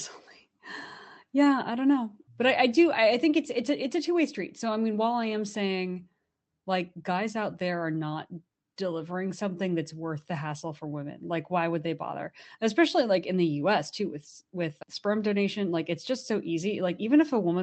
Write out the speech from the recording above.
only. Yeah, I don't know, but I, I do. I, I, think it's it's a, it's a two way street. So I mean, while I am saying, like, guys out there are not delivering something that's worth the hassle for women like why would they bother especially like in the US too with with sperm donation like it's just so easy like even if a woman